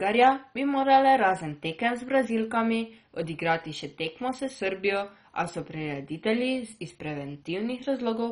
Bregarja bi morale razen tekem z Brazilkami odigrati še tekmo s Srbijo, a so prireditelji iz preventivnih razlogov